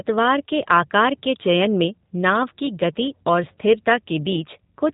पतवार के आकार के चयन में नाव की गति और स्थिरता के बीच कुछ